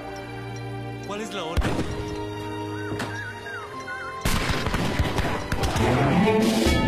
¿Cuál es la orden?